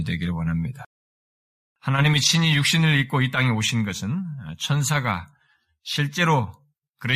되기를 원합니다. 하나님이 친히 육신을 입고 이 땅에 오신 것은 천사가 실제로